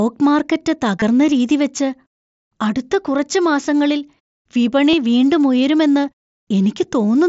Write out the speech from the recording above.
Stock market തകർന്ന രീതിവച്ച്, അടുത്ത കുറച്ച് മാസങ്ങളിൽ വിപണി വീണ്ടും ഉയരുമെന്ന് എനിക്ക് തോന്നുന്നില്ല.